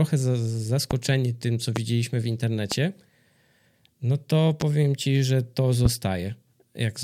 trochę zaskoczeni tym, co widzieliśmy w internecie, no to powiem ci, że to zostaje jak